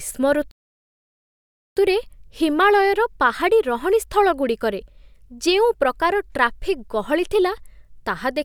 ଗ୍ରୀଷ୍ମ ଋତୁରେ, ହିମାଳୟର ପାହାଡ଼ି ରହଣିସ୍ଥଳଗୁଡ଼ିକରେ ଯେଉଁପ୍ରକାର ଟ୍ରାଫିକ୍ ଗହଳି ଥିଲା, ତାହା